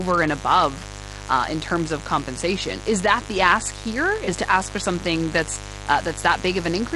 over and above uh, in terms of compensation. Is that the ask here? Is to ask for something that's uh, that's that big of an increase,